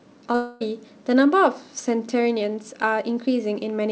already the number of centenarians are increasing in many